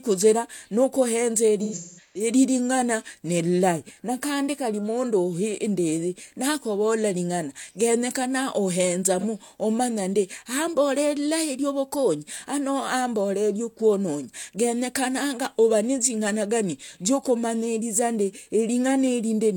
nokohenziriza yiri ringana ni lyilahi. na kande kari umundu uhenderi nakovola ringana genyekana ohenzamu umanya ambole ilahi riovokonyia ano ambole riokwonononya. genyekananga ove nizinganangani ziukumanyirizande iringana ni